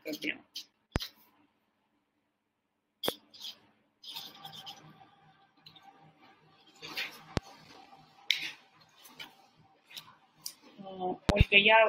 проблема. Э, Ольга, я,